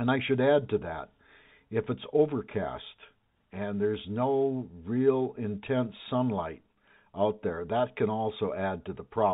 and I should add to that, if it's overcast and there's no real intense sunlight out there, that can also add to the